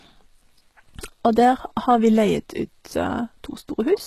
Og der har vi leiet ut to store hus.